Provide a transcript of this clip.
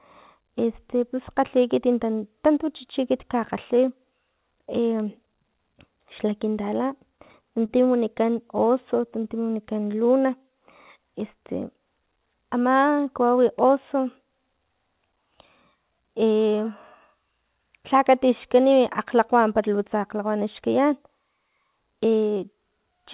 este pus kgalhi ekit tantu chichi ekit kakgalhi e xla kintala unti wanikan oso untu wanikan luna este ama kawau oso e lha katixkan akglakgwa para lu tsa akglakgwa naxkayan e